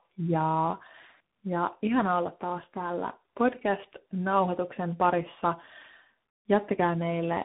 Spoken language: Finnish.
ja, ja ihana olla taas täällä podcast-nauhoituksen parissa. Jättäkää meille